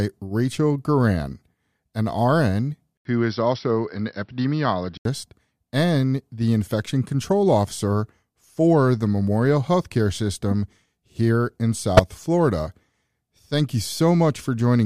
Rachel Guran, an RN who is also an epidemiologist and the infection control officer for the Memorial Healthcare System here in South Florida. Thank you so much for joining